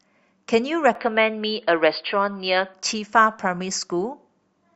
can you recommend me a restaurant near Qifa Primary School